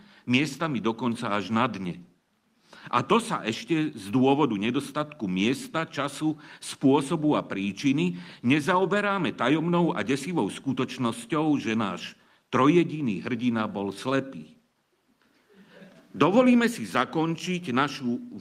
miestami dokonca až na dne. A to sa ešte z dôvodu nedostatku miesta, času, spôsobu a príčiny nezaoberáme tajomnou a desivou skutočnosťou, že náš trojediný hrdina bol slepý. Dovolíme si zakončiť našu